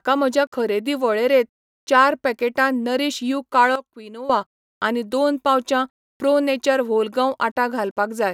म्हज्या खरेदी वळेरेंत चार पॅकेटां नरीश यू काळो क्विनोआ आनी दोन पाउचां प्रो नेचर व्होल गंव आटा घालपाक जाय.